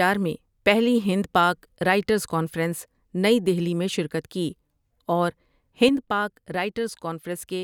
چار میں پہلی ہند پاک رائٹرز کانفرنس نئی دہلی میں شرکت کی اور ہند پاک رائٹرز کانفرنس کے